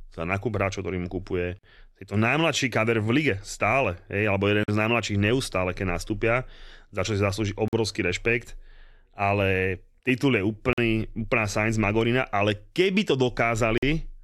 za nákup hráčov, mu kupuje. Je to najmladší kader v lige stále, hej, alebo jeden z najmladších neustále, keď nastúpia, za čo si zaslúži obrovský rešpekt, ale titul je úplný, úplná science Magorina, ale keby to dokázali,